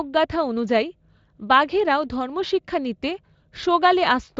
লোকগাথা অনুযায়ী, বাঘেরাও ধর্মশিক্ষা নিতে সোগালে আসত।